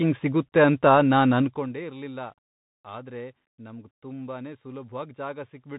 ಸಿಗುತ್ತೆ ಅಂತ ನಾನ್ ಅನ್ಕೊಂಡೆ ಇರ್ಲಿಲ್ಲ, ಆದ್ರೆ ನಮ್ಗ್ ತುಂಬಾನೇ ಸುಲಭ್ವಾಗ್ ಜಾಗ ಸಿಕ್ಬಿಡ್ತು.